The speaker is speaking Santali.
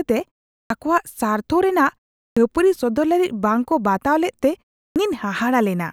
ᱟᱠᱚᱣᱟᱜ ᱥᱟᱨᱛᱷᱚ ᱨᱮᱱᱟᱜ ᱠᱷᱟᱹᱯᱟᱹᱨᱤ ᱥᱚᱫᱚᱨ ᱞᱟᱹᱜᱤᱫ ᱵᱟᱝᱠᱚ ᱵᱟᱛᱟᱣ ᱞᱮᱫᱛᱮ ᱤᱧᱤᱧ ᱦᱟᱦᱟᱲᱟᱜ ᱞᱮᱱᱟ